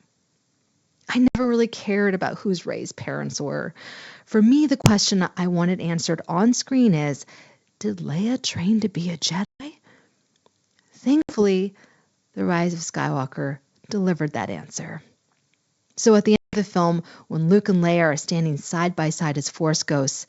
I never really cared about whose Rey's parents were. For me, the question I wanted answered on screen is Did Leia train to be a Jedi? Thankfully, The Rise of Skywalker delivered that answer. So at the the film, when Luke and Leia are standing side by side as Force ghosts,